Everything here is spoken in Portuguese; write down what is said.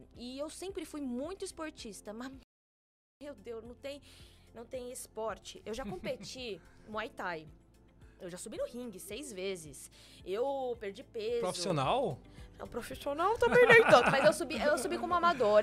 E eu sempre fui muito esportista, mas meu Deus, não tem, não tem esporte. Eu já competi Muay Thai. Eu já subi no ringue seis vezes. Eu perdi peso. Profissional? Não, profissional também nem tanto. Mas eu subi, eu subi como amadora,